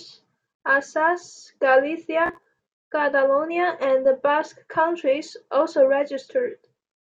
Alsace, Galicia, Catalonia and the Basque Country also registered.